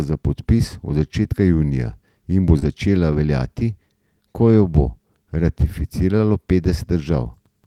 za podpis od začetka junija in bo začela veljati, ko jo bo ratificiralo petdeset držav.